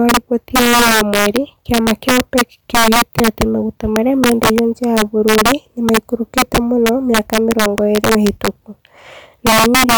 wa riboti yao ya o mweri, kĩama kĩa OPEC kĩoigĩte atĩ maguta marĩa mendagio nja ya bũrũri nĩ maikũrũkĩte mũno mĩaka mĩrongo ĩĩrĩ mĩhĩtũku, na nĩ mirioni